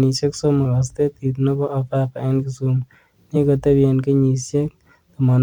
bilionishek somok astetit nebo ofafa eng Kisumu nekikotebi kenyishek